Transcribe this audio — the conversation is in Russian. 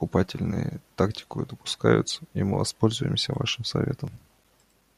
подкупательные тактикою допускаются, и мы воспользуемся вашим советом.